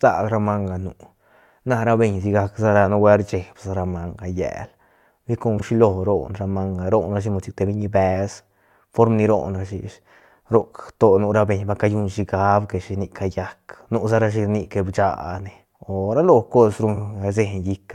stal ra manga nu na ra beiñ sigac sa ra nubuelt rcheeb sa ra manga llel hui com shilo ron ra manga ronrashi sic mood te biñi besh form ni ron ra shi ish roc to nu rabeñ ba callun shigab que shi nic callac nu sa ra shi rni que BICHA ne o ra lo cos ruñ rseiñ llic